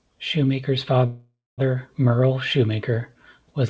Shoemaker's father, Myrl Shoemaker, was